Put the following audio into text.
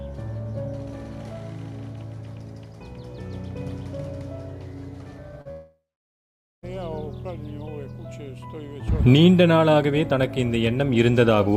நீண்ட நாளாகவே தனக்கு இந்த எண்ணம் இருந்ததாகவும்